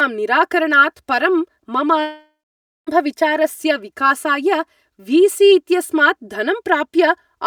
निराकरणात् परं मम नवीनारम्भविचारस्य विकासाय वी सी इत्यस्मात् धनं प्राप्य